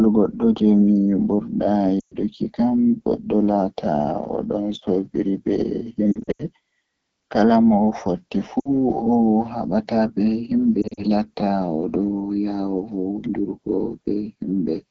mi ɓurɗaa yiɗuki haa ɓi'aadama kanjum woni goɗɗo laata odon mari gonga nden o Dara haa dow haala maako to o wolwi nden mi ɗon yiɗi goɗɗo mo waɗata huunde hakkunde mako be Allah Wala seito goɗɗo feere doolimo, To goɗɗo ɗon mari haaliiji ɗo mi yiɗan haala maako masin.